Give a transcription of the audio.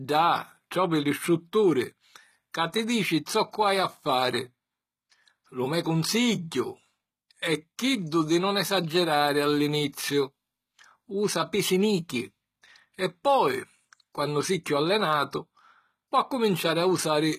Ddà trovi l'istrutturi ca ti dici zoccu hai a fari. Lu me cunsigghiu è chiddu di non esagerari a l'iniziu. Usa pisi nichi e poi, quannu si chiù allenatu, po' accuminciari a usari